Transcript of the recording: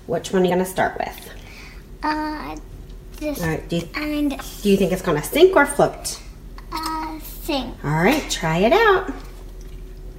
Which one are gonna start with? Uh, this All right, do you, and this. Do you think it's gonna sink or float? Uh, sink. All right, try it out.